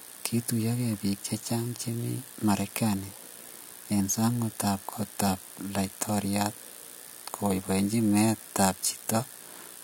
Kiituyoge piik che chang' chemi Marekani eng sanguut ab kot ab laitoryat kobaibanji meet ap chito